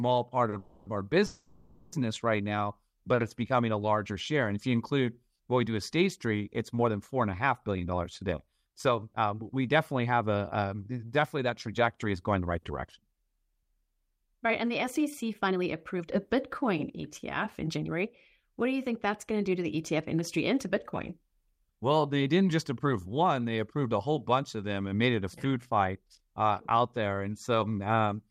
small part of our business right now, but it's becoming a larger share. And if you include what we do with State Street, it's more than four and a half billion dollars today. So um, we definitely have a um, definitely that trajectory is going the right direction. Right. And the SEC finally approved a Bitcoin ETF in January. What do you think that's going to do to the ETF industry and to Bitcoin? Well, they didn't just approve one, they approved a whole bunch of them and made it a food fight uh, out there. And so, um,